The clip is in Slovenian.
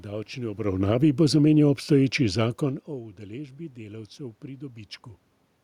davčni obravnavi bo zamenjal obstoječi zakon o udeležbi delavcev pri dobičku.